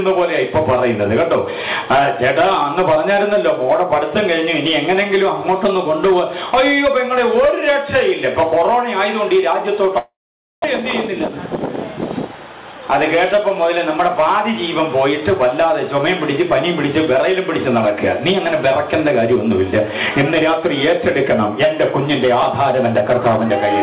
പോലെയാ ഇപ്പൊ പറയുന്നത് കേട്ടോ ചേട്ടാ അന്ന് പറഞ്ഞായിരുന്നല്ലോ മോടെ പഠിത്തം കഴിഞ്ഞു ഇനി എങ്ങനെങ്കിലും അങ്ങോട്ടൊന്ന് കൊണ്ടുപോകാൻ അയ്യോ പെങ്ങളെ ഒരു രക്ഷയില്ല ഇപ്പൊ കൊറോണ ആയതുകൊണ്ട് ഈ രാജ്യത്തോട്ട് എന്ത് ചെയ്യുന്നില്ല അത് കേട്ടപ്പോൾ മുതൽ നമ്മുടെ പാതി ജീവൻ പോയിട്ട് വല്ലാതെ ചുമയും പിടിച്ച് പനിയും പിടിച്ച് വിറയിലും പിടിച്ച് നടക്കുക നീ അങ്ങനെ വിറക്കേണ്ട കാര്യമൊന്നുമില്ല ഇന്ന് രാത്രി ഏറ്റെടുക്കണം എൻ്റെ കുഞ്ഞിൻ്റെ ആധാരം എൻ്റെ കർത്താവിൻ്റെ കയ്യിലാണ്